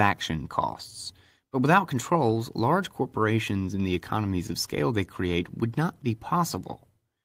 transaction costs. But without controls, large corporations and the economies of scale they create would not be possible.